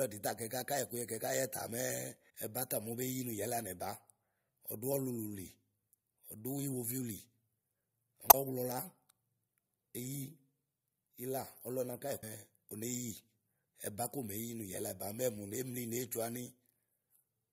Ɔlɔɖi ta kɛkakayi ɛkuyɛ kɛkayɛta mɛɛ ɛbata mobeyi nu yɛla nɛba. Ɔduɔlʋlʋ li, ɔdu iwoviu li. ɔɣlɔ ɩla, eyi ela ɔlɔɔnakayiɛkuyɛ oneyi. Ɛba komɛyi nu yɛ lɛba mému memli netsuani